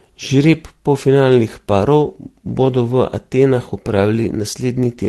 Žreb polfinalnih parov bodo v Atenah opravili naslednji